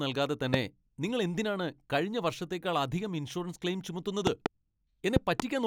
നൽകാതെ തന്നെ നിങ്ങൾ എന്തിനാണ് കഴിഞ്ഞ വർഷത്തേക്കാൾ അധികം ഇൻഷുറൻസ് ക്ലെയിം ചുമത്തുന്നത്? എന്നെ പറ്റിക്കാൻ